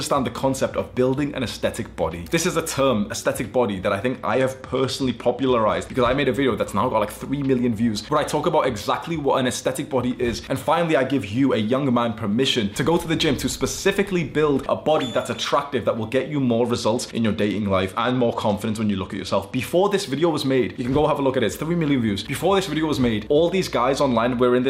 understand the concept of building an aesthetic body. This is a term, aesthetic body, that I think I have personally popularized because I made a video that's now got like 3 million views where I talk about exactly what an aesthetic body is. And finally, I give you, a young man, permission to go to the gym to specifically build a body that's attractive that will get you more results in your dating life and more confidence when you look at yourself. Before this video was made, you can go have a look at it. It's 3 million views. Before this video was made, all these guys online were in